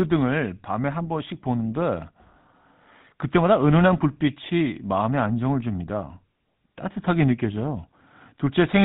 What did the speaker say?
등을 밤에 한 번씩 보는데 그때마다 은은한 불빛이 마음의 안정을 줍니다. 따뜻하게 느껴져요. 둘째